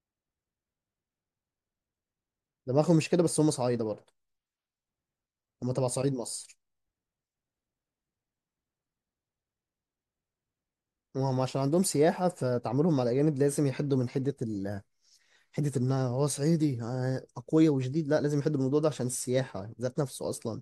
دماغهم مش كده بس هم صعايدة برضه هم تبع صعيد مصر وهم عشان عندهم سياحة فتعاملهم مع الأجانب لازم يحدوا من حدة ال حدة إن هو صعيدي آه، أقوياء وشديد لا لازم يحدوا من الموضوع ده عشان السياحة ذات نفسه أصلا